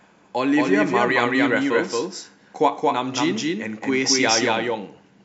Olivia Mariamne Raffles Kuak Nam Jin and Koeh Sia Yong